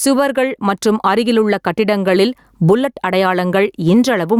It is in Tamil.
சுவர்கள் மற்றும் அருகிலுள்ள கட்டிடங்களில் புல்லட் அடையாளங்கள் இன்றளவும்